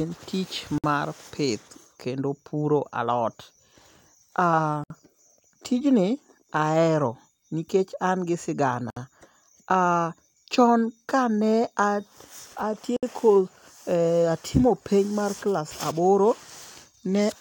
en tich mar pith kendo puro alot. Tijni ahero nikech an gi sigana. Chon kane atieko atimo penj mar klas aboro. Ne